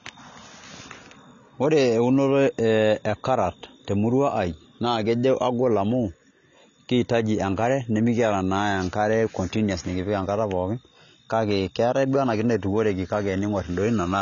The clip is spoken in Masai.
Ore eunoto e karat te murua ai naa kejo agol amu kiitaji enkare nemikiata naa enkare continous nekipik enkata pookin kake keetai duo ena kiti naitukoreki kake ening'or doi ina